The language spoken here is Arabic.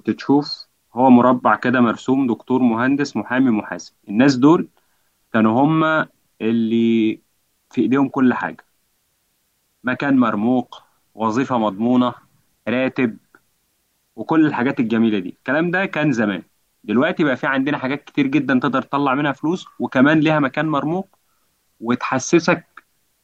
تشوف هو مربع كده مرسوم دكتور مهندس محامي محاسب الناس دول كانوا هم اللي في إيديهم كل حاجة مكان مرموق وظيفة مضمونة راتب وكل الحاجات الجميلة دي الكلام ده كان زمان دلوقتي بقى في عندنا حاجات كتير جدا تقدر تطلع منها فلوس وكمان ليها مكان مرموق وتحسسك